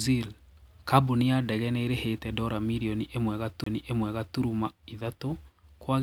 Brazil:Kabuni ya dege niirihite dola milioni ĩmwe gaturuma ithatũ kwa